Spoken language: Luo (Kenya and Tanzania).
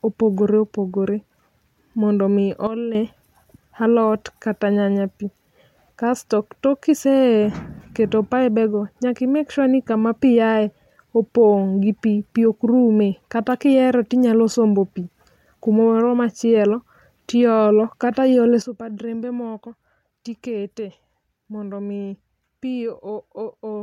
mopogore opogore mondo mi olne alot kata nyanya pii. Kaito tok kiseketo paibe go nyaka i make sure ni kama pii aye opong' gi pii, pii ok rume, kata kihero tinyalo sombo pii kumoro machielo tiolo kata iolo esupa drembe moko tikete mondo mi pii